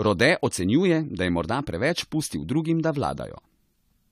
Rode ocenjuje, da je morda preveč pustil drugim, da vladajo.